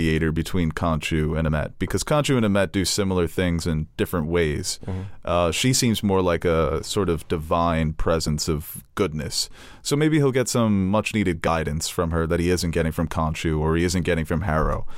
mediator between Khonshu and Ammit, because Khonshu and Ammit do similar things in different ways. Mm-hmm. Uh, she seems more like a sort of divine presence of goodness. So maybe he'll get some much needed guidance from her that he isn't getting from Khonshu or he isn't getting from Harrow,